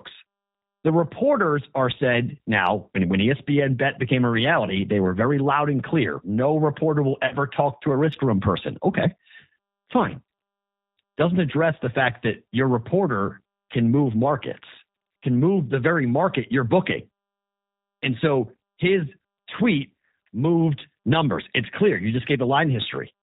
books. The reporters are said now, when, when ESPN bet became a reality, they were very loud and clear. No reporter will ever talk to a risk room person. Okay, fine. Doesn't address the fact that your reporter can move markets, can move the very market you're booking. And so his tweet moved numbers. It's clear. You just gave the line history.